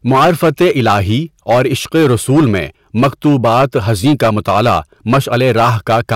معرفتِ الٰہی اور عشقِ رسول میں مکتوبات حزیںؔ کا مطالعہ مشعل ِ راہ کا